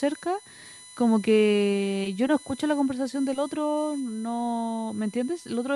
cerca, como que yo no escucho la conversación del otro, no, ¿me entiendes? El otro,